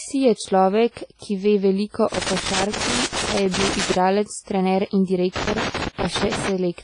Piksi je človek, ki ve veliko o košarki, saj je bil igralec, trener in direktor, pa še selektor.